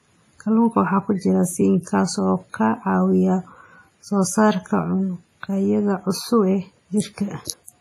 Kalluunka waxaa ku jira zinc, kaas oo ka caawiya soo saarista unugyada cusub ee jirka.